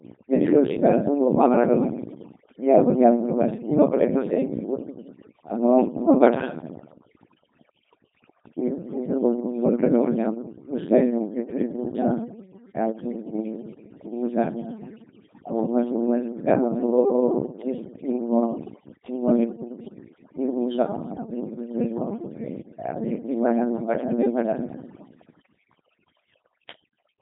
janniŋ tiloo be sumuyaa, konboo be a maa la domondiŋ. niŋ i ye a bondi, i ye a muruundi, a si sii noo le koteke fo senki suuri. A maŋ, a maŋ bataa. Nte, ntelu, nbaluuta nuŋ wo le ňaama. Fo saayiŋ noŋ nka firigoolu taa ka a ki jee to puru muŋ se a tinna oo moyensi i se a mara noo fo tili, tili muwaŋ. tili muwaŋ niŋ luulu. I ye muŋ saŋ, a be i bulu jee, a maŋ i bataandi.